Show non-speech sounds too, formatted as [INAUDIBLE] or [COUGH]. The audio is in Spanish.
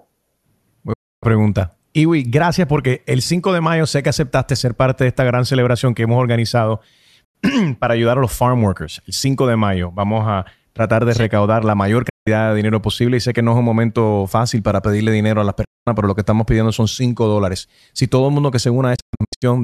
Muy pregunta. Iwi, gracias porque el 5 de mayo sé que aceptaste ser parte de esta gran celebración que hemos organizado [CLEARS THROAT] para ayudar a los farm workers. El 5 de mayo vamos a tratar de recaudar la mayor cantidad de dinero posible. Y sé que no es un momento fácil para pedirle dinero a las personas, pero lo que estamos pidiendo son 5 dólares. Si todo el mundo que se una a esa transmisión